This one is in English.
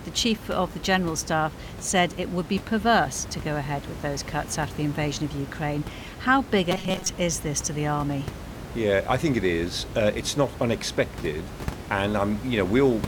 The chief of the general staff said it would be perverse to go ahead with those cuts after the invasion of Ukraine. How big a hit is this to the army? Yeah, I think it is. Uh, it's not unexpected, and I'm, you know, we'll